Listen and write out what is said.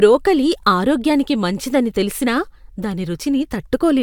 Broccoli ఆరోగ్యానికి మంచిదని తెలిసినా దాని రుచిని తట్టుకోలేను.